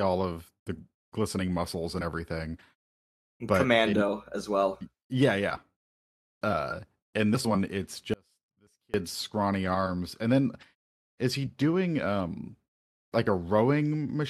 all of the glistening muscles and everything. But Commando it, as well. Yeah, yeah. Uh and this one it's just kid's scrawny arms. And then is he doing um like a rowing